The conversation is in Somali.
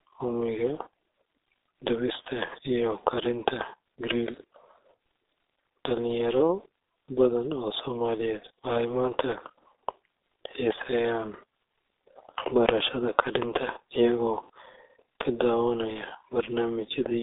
uumiga, dubista iyo karinta grill. Dhallinyaro badan oo Soomaaliyeed waxay maanta xiiseynayaan barashada karinta iyagoo ka daawanaya barnaamijyada